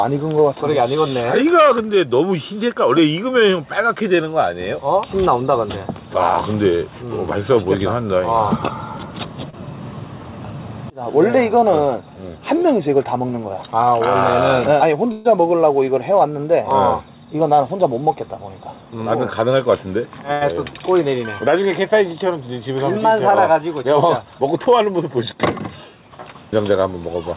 안 익은 것같은 그러게 안 익었네. 다리가 근데 너무 흰 색깔 원래 익으면 형 빨갛게 되는 거 아니에요? 어? 힘 나온다 근데. 아 근데 어, 맛있어 보이긴 한다. 아, 원래 이거는 한 명이서 이걸 다 먹는 거야. 아 원래는. 네, 아니 혼자 먹으려고 이걸 해왔는데 어. 이건 나는 혼자 못 먹겠다 보니까. 음. 나는 가능할 것 같은데. 에또 아, 네. 꼬리 내리네. 나중에 캣사이즈처럼 집에서 한번 살아가지고 진짜. 먹고 토하는 모습 보여줄게. 장자가 한번 먹어봐.